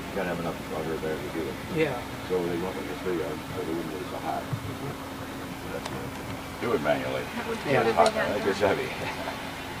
you got to have enough rudder there to do it. Yeah. So they went with the three yard, so they wouldn't lose a high. Mm -hmm. so that's it. Do it manually. Yeah. Hot, like heavy.